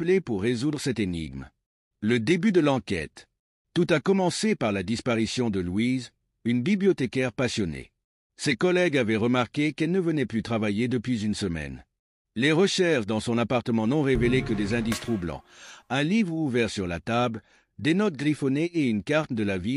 appelé pour résoudre cette énigme. Le début de l'enquête. Tout a commencé par la disparition de Louise, une bibliothécaire passionnée. Ses collègues avaient remarqué qu'elle ne venait plus travailler depuis une semaine. Les recherches dans son appartement n'ont révélé que des indices troublants. Un livre ouvert sur la table, des notes griffonnées et une carte de la ville